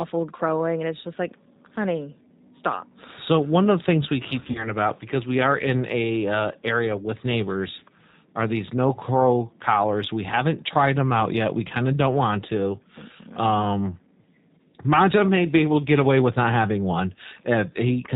muffled crowing, and it's just like, honey, stop. So one of the things we keep hearing about because we are in a uh, area with neighbors are these no crow collars. We haven't tried them out yet. We kind of don't want to. Um, Manja may be able to get away with not having one if uh, he